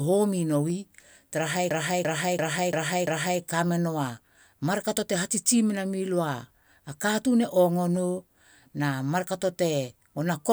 homi nowi tara ha e kamena mar kato te hatsitsi mena milua katun e ongo no na markato tegona kop